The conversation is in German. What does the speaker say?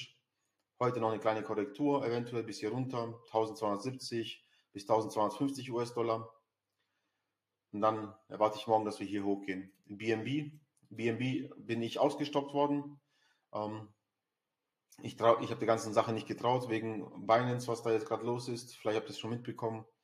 Heute noch eine kleine Korrektur, eventuell bis hier runter, 1270 bis 1250 US-Dollar. Und dann erwarte ich morgen, dass wir hier hochgehen. BNB, BNB bin ich ausgestoppt worden. Ähm, ich trau, ich habe der ganzen Sache nicht getraut, wegen Binance, was da jetzt gerade los ist. Vielleicht habt ihr es schon mitbekommen.